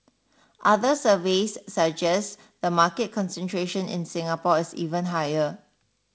other surveys suggest the market concentration in Singapore is even higher